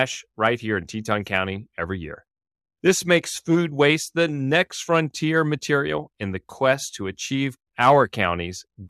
right here in Teton County every year. This makes food waste the next frontier material in the quest to achieve our county's